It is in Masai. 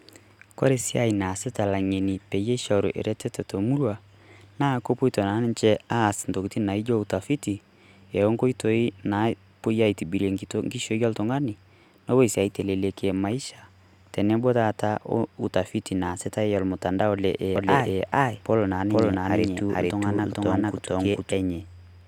Kore esiai naasita ilang'eni peyie eishori eretoto temurua naa kepoito naa ninche aas Intokitin naijio utafiti enkoitoi napoi aitobirie enkishui oltung'ani nepoi sii aitelelekie Maisha otenebo taata eutafiti naasitae ormutandao le Ai peelo naa ninye aretu iltung'anak toonkutukie enye.